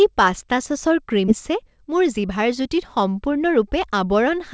এই পাস্তা চচৰ ক্ৰিমিনেছে মোৰ জিভাৰ জুতিত সম্পূৰ্ণৰূপে আৱৰণ